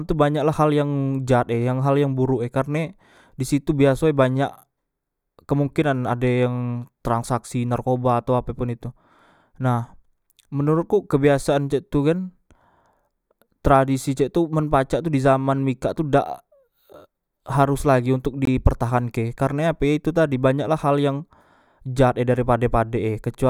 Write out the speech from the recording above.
tu banyakla hal yang jat e e hal yang borok e karne e disitu biasoe banyak kemungkinan ade yang e transaksi narkoba atau apepun itu nah menurutku kebiasoan cak tu kan tradisi cak itu men pacak tu di zaman mikak tu dak e harus lagi untuk dipertahanke karne ape itu tadi banyaklah hal yang jat e dari pade padek e kecuali